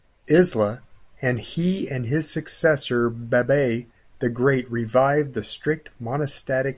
Izla, and he and his successor Babai the Great revived the strict monastic